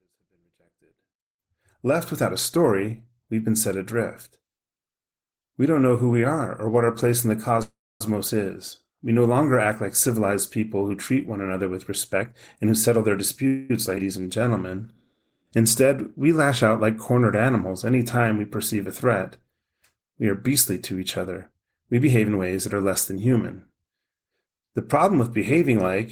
have been rejected. Left without a story, we've been set adrift. We don't know who we are or what our place in the cosmos is. We no longer act like civilized people who treat one another with respect and who settle their disputes like ladies and gentlemen. Instead, we lash out like cornered animals any time we perceive a threat. We are beastly to each other. We behave in ways that are less than human. The problem with behaving like